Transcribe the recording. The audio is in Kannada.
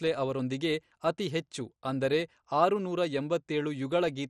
ಅವರೊಂದಿಗೆ, ಅತಿ ಹೆಚ್ಚು, ಅಂದರೆ, ಆರುನೂರ ಎಂಬತ್ತೇಳು ಯುಗಳ